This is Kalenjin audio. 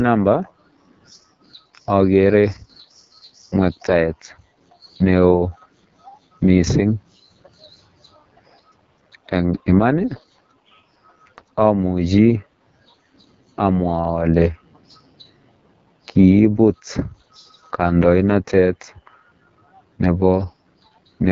number akere mwektaet neoo mising eng iman amuchi amwa ale kibut kandoinatet nebo